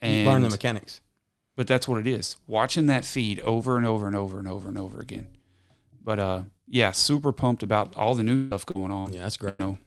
And you learn the mechanics. But that's what it is. Watching that feed over and over and over and over and over again. But uh, yeah, super pumped about all the new stuff going on. Yeah, that's great. You know,